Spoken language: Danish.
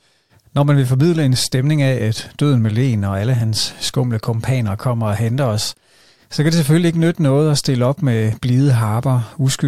Når man vil formidle en stemning af, at døden med len og alle hans skumle kompaner kommer og henter os, så kan det selvfølgelig ikke nytte noget at stille op med blide harper, uskyldens